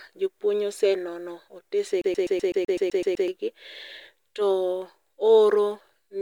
jopuonj osenono otesegigi to ooro